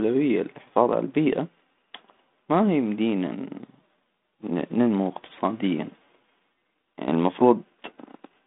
الأولوية لل على البيئة ما يمدينا ننمو إقتصاديا ، يعنى المفروض